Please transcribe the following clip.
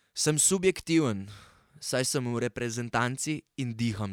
Sem subjektiven, saj sem v reprezentanci in diham